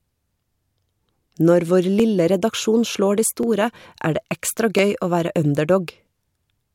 Når vår lille redaksjon slår de store, er det ekstra gøy å være underdog.